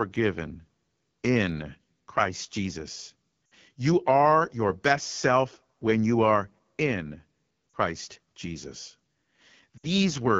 forgiven in Christ Jesus. You are your best self when you are in Christ Jesus. These words